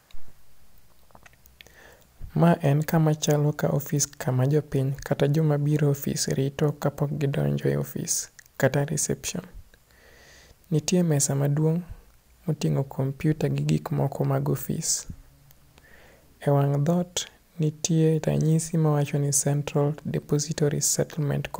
Ma en kama chalo ka office kama jopiny kata joma bire office rito kapok gidonjo e office kata reception. Nitie mesa maduong' moting'o gik moko mag office e wang' dhot ntie ranyisi mawacho ni central depository settlement